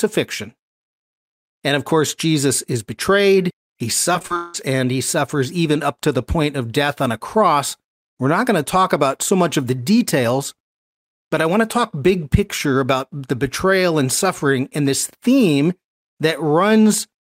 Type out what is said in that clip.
crucifixion. And of course, Jesus is betrayed, he suffers, and he suffers even up to the point of death on a cross. We're not going to talk about so much of the details, but I want to talk big picture about the betrayal and suffering and this theme that runs